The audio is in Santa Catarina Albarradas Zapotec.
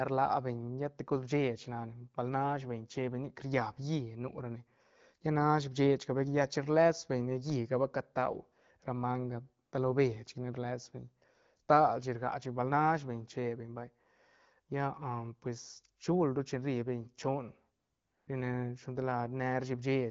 rla beñ llet de cos bchech nac ne bal nas beñ che beñ nic riap llí nu rane lla nash bchechga ba ried chin rles beñ ne hí ga ba catua ra manga ta lo bee chic ne rles beñ stal shi rga chic bal nash beñ che beñ vay lla pues chul ru chin ri beñ choon rine shilo gan tal la ri ne rashi bchech